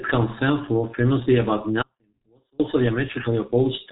sitcom "Seinfeld", famously "about also diametrically opposed to